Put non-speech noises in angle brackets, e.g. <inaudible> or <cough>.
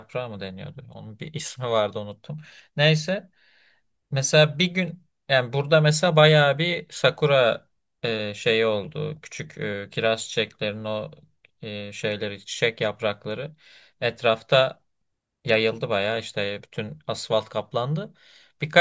yaprağı mı deniyordu? Onun bir <laughs> ismi vardı unuttum. Neyse mesela bir gün yani burada mesela bayağı bir sakura e, şeyi oldu. Küçük e, kiraz çiçeklerinin o e, şeyleri çiçek yaprakları etrafta yayıldı bayağı işte bütün asfalt kaplandı. Birkaç